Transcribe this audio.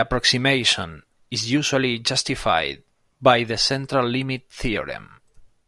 approximation is usually justified by the central limit theorem.